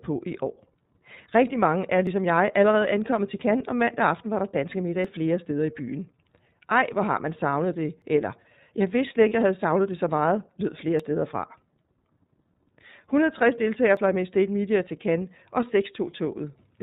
på i år. Rigtig mange er ligesom jeg allerede ankommet til Cannes, og mandag aften var der danske middag flere steder i byen. Ej, hvor har man savnet det, eller jeg vidste slet ikke, jeg havde savnet det så meget, lød flere steder fra. 160 deltagere fløj med State Media til Cannes og 6 tog toget